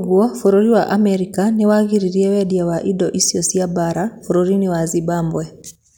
ũguo, bũrũri wa Amerika nĩ wagiririe wendia wa indo cia mbaara bũrũri-inĩ wa Zimbabwe.